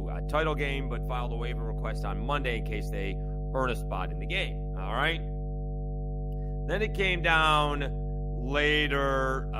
uh, title game, but filed a waiver request on Monday in case they earn a spot in the game. All right. Then it came down later